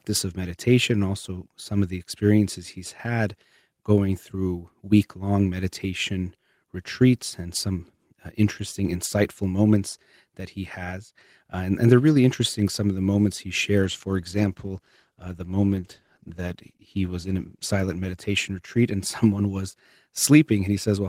practice of meditation, also some of the experiences he's had going through week long meditation retreats and some uh, interesting, insightful moments that he has. Uh, and, and, they're really interesting, some of the moments he shares. For example, uh, the moment that he was in a silent meditation retreat and someone was sleeping. And he says, Well,